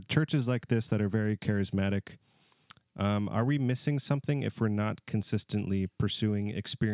churches like this that are very charismatic. Um, are we missing something if we're not consistently pursuing experiences